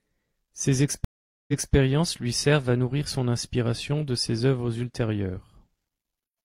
Ces expériences lui servent à nourrir son inspiration de ses œuvres ultérieures.